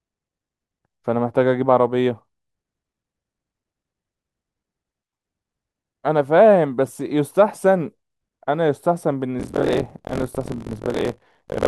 فانا محتاج اجيب عربية انا فاهم بس يستحسن انا يستحسن بالنسبه لي ايه انا يستحسن بالنسبه لي ايه يا